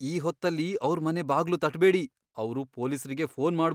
ಈ ಹೊತ್ತಲ್ಲಿ ಅವ್ರ್ ಮನೆ ಬಾಗ್ಲು ತಟ್ಬೇಡಿ. ಅವ್ರು ಪೊಲೀಸ್ರಿಗೆ ಫೋನ್